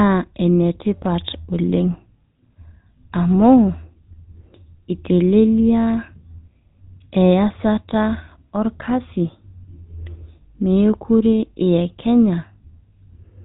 naa enetipat oleng. amu itelelia easta orkasi. meekure iyekenya.